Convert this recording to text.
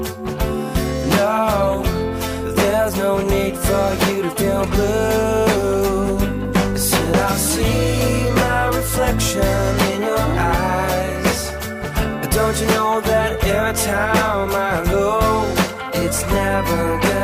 Don't you know that every time I go It's never